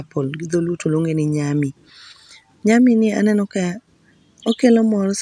apple gi dholuo tiluonge ni nyami. Nyami ni aneno ka okelo mor